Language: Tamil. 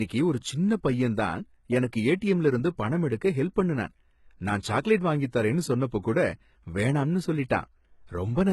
இன்னிக்கு ஒரு சின்ன பையன் தான் எனக்கு ஏடிஎம்ல இருந்து பணம் எடுக்க ஹெல்ப் பண்ணுனான், நான் சாக்லேட் வாங்கித் தரேன்னு சொன்னப்ப கூட வேணாம்னு சொல்லிட்டான். ரொம்ப